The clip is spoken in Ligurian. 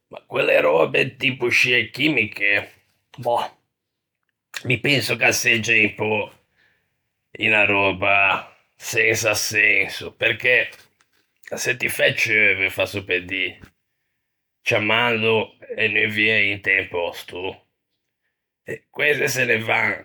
Quelle röbe tipo scie chimiche? Mah... mi penso che a segge un pö unna röba sensa senso, perché se ti fæ ceuve, fasso pe dî, ciammando e nuvie int'un pòsto, queste se ne van